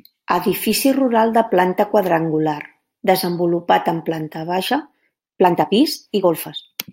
Edifici rural de planta quadrangular, desenvolupat en planta baixa, planta pis i golfes.